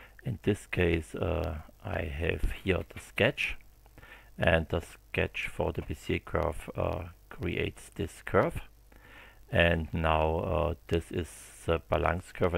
In this case uh, I have here the sketch and the sketch for the Bezier curve uh, creates this curve and now uh, this is the balance